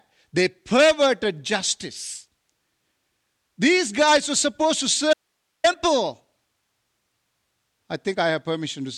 they perverted justice. These guys were supposed to serve temple. I think I have permission to